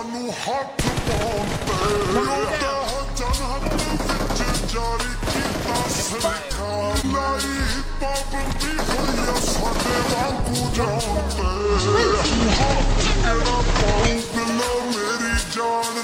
ਹੱਥ ਪਾਉਣ ਤੇ ਉਹਦਾ ਜਨਹਤ ਵਿੱਚ ਜਾਰੀ ਕੀਤਾ ਸਰਕਾਰ ਲਈ ਪਾਬੰਦੀ ਹੋਈ ਆ ਸਾਡੇ ਵਾਂਗੂ ਜਾਣ ਤੇ ਕਿਹੜਾ ਪਾਉਂ ਬਿਲੋ ਮੇਰੀ ਜਾਨ